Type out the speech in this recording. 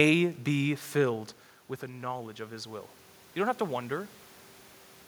be filled with a knowledge of His will. You don't have to wonder.